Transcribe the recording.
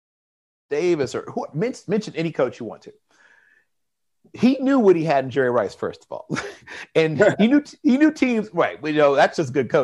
or Mouse Davis or who mention any coach you want to. He knew what he had in Jerry Rice first of all, and he knew he knew teams right. You know that's just good